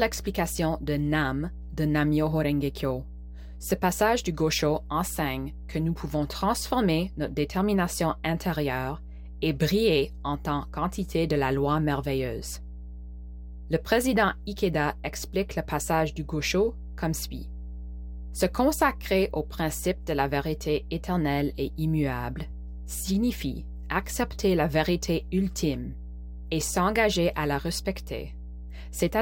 l'explication de Nam de Namyoho Rengekyo, ce passage du Gosho enseigne que nous pouvons transformer notre détermination intérieure et briller en tant qu'entité de la loi merveilleuse. Le président Ikeda explique le passage du Gosho comme suit. Se consacrer au principe de la vérité éternelle et immuable signifie accepter la vérité ultime et s'engager à la respecter,